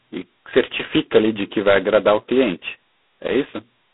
e certifica ali de que vai agradar o cliente. É isso?